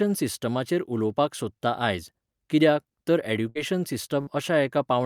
सिस्टमाचेर उलोवपाक सोदतां आयज, कित्याक, तर ऍड्युकेशन सिस्टम अश्या एका पावंड्यार